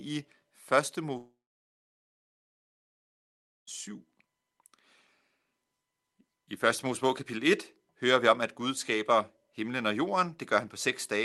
i 1. 7. I 1. Mosebog, kapitel 1, hører vi om, at Gud skaber himlen og jorden. Det gør han på seks dage.